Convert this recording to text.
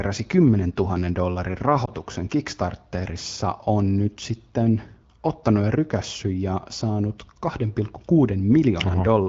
keräsi 10 000 dollarin rahoituksen Kickstarterissa, on nyt sitten ottanut ja rykässyt ja saanut 2,6 miljoonan oho, dollarin